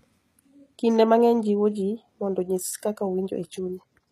Kinde mang�eny jiwo ji mondo onyis kaka owinjo e chunye,